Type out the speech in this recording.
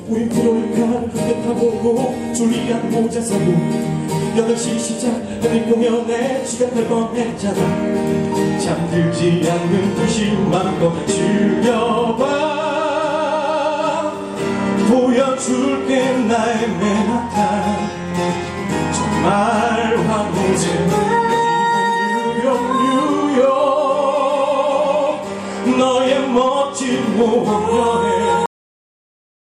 우린 프로일카 그대 타보고 줄리안 모자 써고 8시 시작 오늘 공연에 지각할 뻔했잖아 잠들지 않는 두시 마음껏 즐겨봐 보여줄게 나의 맨하탄 정말 황무지 뉴욕 뉴욕 너의 멋진 모험여행